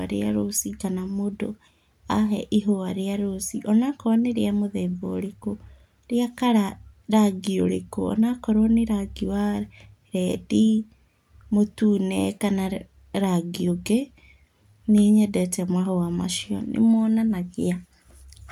rĩa rũci kana rĩrĩa mũndũ ahee ihũa ríĩ rũci, ona akorwo nĩ rĩa mũthemba ũrĩkũ rĩa kara, rangi ũrĩkũ, ona akorwo nĩ rangi wa rendi, mũtune kana rangi ũngĩ, nĩnyendete mahũa macio, nĩmonanagia,